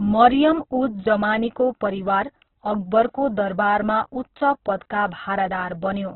मरियम उज जमानीको परिवार, अकबरको दरबारमा उच्च पदका भारादार बन्यो।